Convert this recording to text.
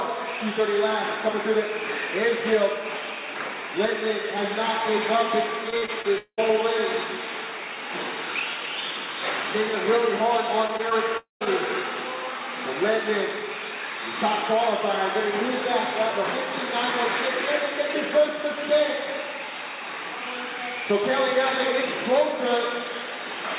230 last, coming through the infield. Letting it has not gave up an inch this whole race. Taking really hard on Eric Kelly. Letting it. Top qualifier, getting really fast lap the 15.906, doesn't make his first mistake. So Kelly got to inch closer. Another